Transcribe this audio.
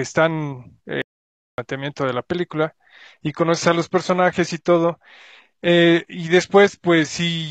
están eh, planteamiento de la película y conoces a los personajes y todo. Eh, y después, pues sí,